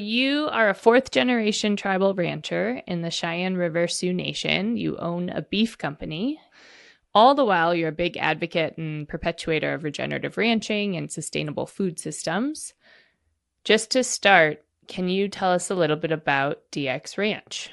you are a fourth generation tribal rancher in the Cheyenne River Sioux Nation. You own a beef company. All the while, you're a big advocate and perpetuator of regenerative ranching and sustainable food systems. Just to start, can you tell us a little bit about DX Ranch?